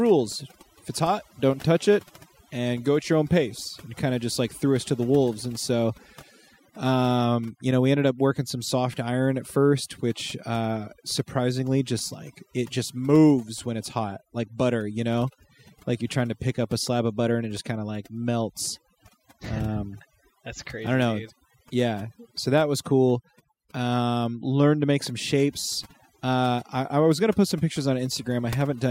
rules. If it's hot, don't touch it and go at your own pace and kind of just like threw us to the wolves. And so, um, you know, we ended up working some soft iron at first, which uh, surprisingly just like it just moves when it's hot, like butter, you know? Like you're trying to pick up a slab of butter and it just kind of like melts. Um, That's crazy. I don't know. Dude. Yeah. So that was cool. Um, learned to make some shapes. Uh, I, I was going to put some pictures on Instagram. I haven't done